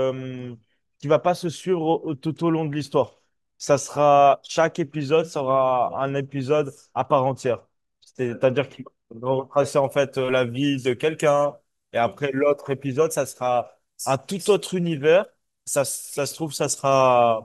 euh, qui va pas se suivre au- au- tout au long de l'histoire. Ça sera chaque épisode sera un épisode à part entière. C'est-à-dire qu'il va retracer en fait euh, la vie de quelqu'un et après l'autre épisode, ça sera un tout autre univers. Ça, ça se trouve, ça sera